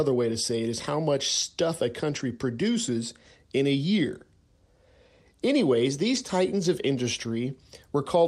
way to say it, is how much stuff a country produces in a year. Anyways, these titans of industry were called